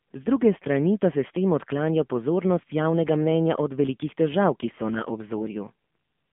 Z druge strani pa se s tem odklanja pozornost javnega mnenja od velikih težav, ki so na obzorju.